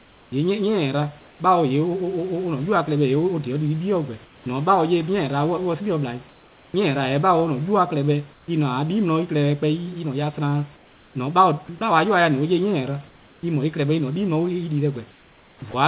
:yee' :mor 'ni :taa dba, 'babor :yee' or-a'a: 'nynuu-a klehkpeh or :dhe-dih dii-deh+ 'de 'bie' 'di 'weh, :on :se-' 'babor 'ye 'i 'ni taa dba or :se-' :gwie' bo :ple 'i, :mor 'ni :taa dba 'babor-: or-a' 'nynuu-a klehkpeh en :ne 'de 'die' 'di en klehkpeh en :ne ya-dih slaan, :on se 'babor-a 'yu-a 'jeh 'ye 'i :mor 'ni :taa dba, en mu en klehkpeh en :ne 'de 'die' 'di en di deh. :voor-a